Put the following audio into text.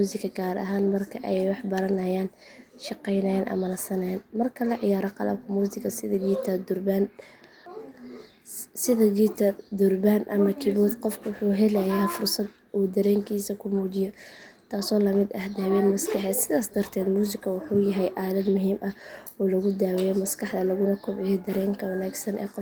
muusiga gaar ahaan marka ay wax baranayaan, shaqeynayaan ama nasanayaan. Marka la ciyaaro qalabka muusiga sida gitaar, durbaan ama kiiboodh qofku wuxuu helayaa fursad uu dareenkiisa ku muujiyo taasoo la mid ah daweyn maskaxeed. Sidaas darteed muusigu wuxuu yahay aalad muhiim ah oo lagu daweeyo maskaxda laguna kobciyo dareenka wanaagsan ee